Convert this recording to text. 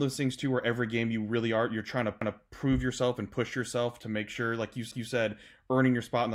those things too, where every game you really are you're trying to prove yourself and push yourself to make sure, like you said, earning your spot in the